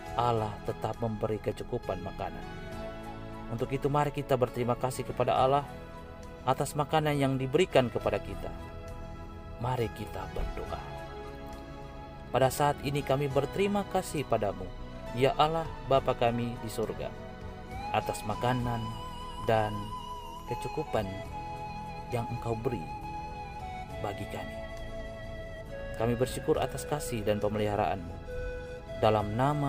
Allah tetap memberi kecukupan makanan. Untuk itu, mari kita berterima kasih kepada Allah atas makanan yang diberikan kepada kita. Mari kita berdoa. Pada saat ini kami berterima kasih padamu, ya Allah Bapa kami di surga, atas makanan dan kecukupan yang Engkau beri bagi kami. Kami bersyukur atas kasih dan pemeliharaanmu. Dalam nama